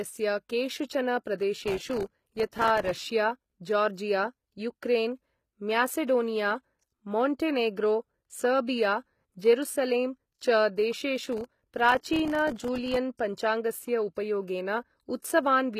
इत्यस्य केषुचन प्रदेशेषु, यथा Russia, Georgia, Ukraine, Macedonia, Montenegro, Serbia, Jerusalem च देशेषु प्राचीन जूलियन् पञ्चाङ्गस्य उपयोगेन उत्सवान्